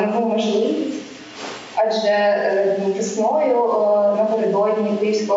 нову можливість. Адже е, весною е, напередодні київського